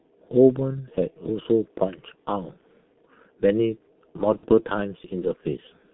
Holman had also punched Ow many multiple times in the face